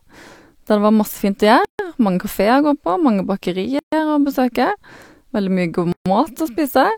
Der det var masse fint å gjøre, mange kafeer å gå på, mange bakerier å besøke, veldig mye god mat å spise.